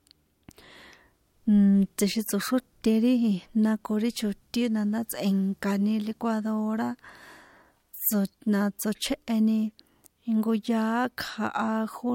nnnn tsjixin tsoxróte ri ijna ko ri chotín na ndá tsꞌe̱nkani licuadore la tsochjéheni jnko yaá ikja ajo